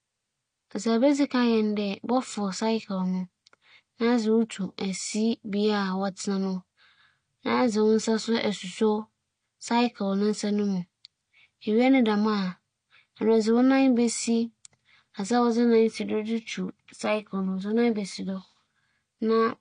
ka no a, odzi kan mebɛkyerɛ no dɛ "ͻyͻle" do tsena no, wͻnntsena na wͻnkom hͻn mu mbom ͻwͻ dɛ etsena do otsintsin. ͻno ekyir no, sɛ etsena do wie a, ͻwͻ dɛ ehwɛ beebi ma edze wo nan besi a ͻbɛma "ͻyͻle" no akͻ no. ͻwͻ dɛ edze wo nan sisi do yie na ehwɛ w'enyim, onnyi dɛ ehwɛ adze a edze wo nan esisi do no na ehwɛ